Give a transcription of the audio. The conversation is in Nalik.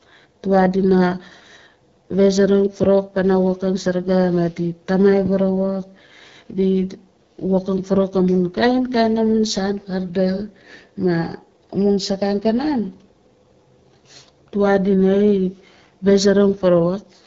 Tuwa dina wehziring faarawuk pana wokang saraga maah di tamai fanawuk di wokang farawuk amun kainkain amun saan faakdaal ma amun saan angkanantuwa dina wehziring farawuk